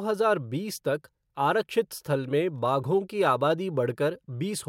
हजार बीस तक, आरक्षित स्थल में बाघों की आबादी बढ़कर बीस